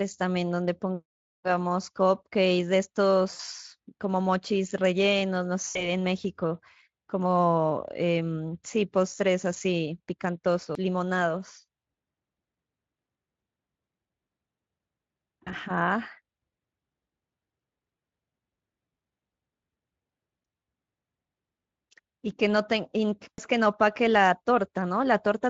también, donde pongamos cupcakes de estos como mochis rellenos, no sé, en México, como em, sí, postres así, picantosos, limonados. Ajá. Y que no ten, y que, pues que no opaque la torta, ¿no? La torta